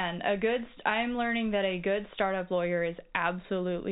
a good i st- I'm learning that a good startup lawyer is absolutely